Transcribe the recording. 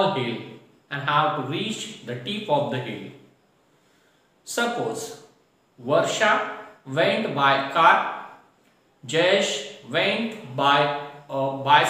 hill and have to reach the tip of the hill suppose Varsha went by car Jayesh went by a